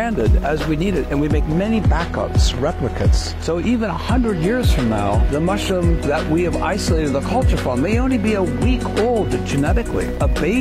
expanded as we need it, and we make many backups, replicates. So even 100 years from now, the mushroom that we have isolated the culture from may only be a week old genetically, a baby